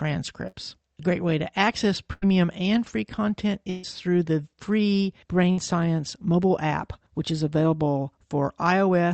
transcripts. A great way to access premium and free content is through the free Brain Science mobile app, which is available for iOS,